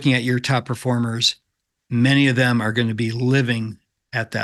looking at your top performers, many of them are going to be living at that